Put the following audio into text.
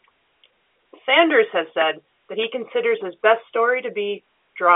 Sanders has said that he considers his best story to be "Dry